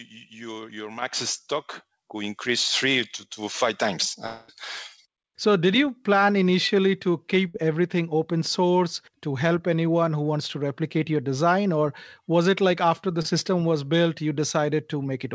you, your, your max stock could increase three to, to five times. so, did you plan initially to keep everything open source to help anyone who wants to replicate your design? Or was it like after the system was built, you decided to make it